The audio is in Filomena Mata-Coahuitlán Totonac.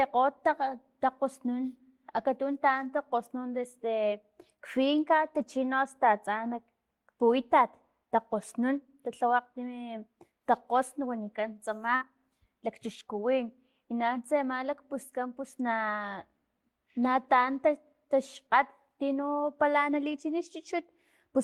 takg takgosnun akatun taan kgosnun desde kfinca tachin no asta atsa nak puitat takgosnun tathawa akgtum takgosn wanikan tsama lakchiskuwin nanunts ama kakpuskan pus na nataan takgat tino pala na lichin xchuchut pus